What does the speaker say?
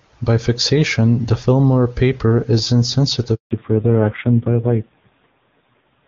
By fixation, the film or paper is insensitive to further action by light.